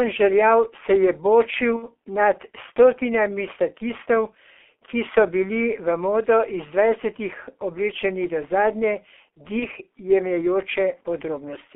žerjav se je bočil nad stotinami statistov, ki so bili v modo iz dvajsetih oblečeni do zadnje, dih jemajoče podrobnosti.